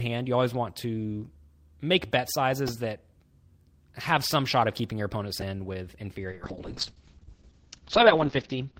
hand, you always want to make bet sizes that have some shot of keeping your opponents in with inferior holdings. So I bet 150,